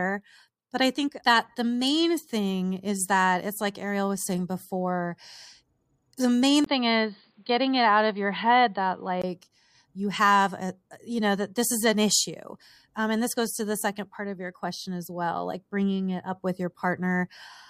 but i think that the main thing is that it's like arielle was saying before the main thing is getting it out of your head that like you have a you know that this is an issue um, and this goes to the second part of your question as well like bringing it up with your partner